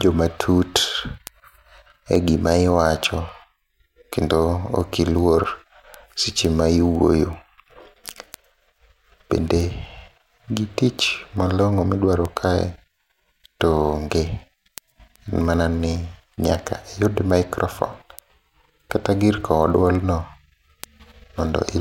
matut e gima iwacho, kendo okiluor sechema iwuoyo. Bende gi tich malong'o midwaro kae to onge mana ni nyaka iyud microphone kata gir kowo duolno mondo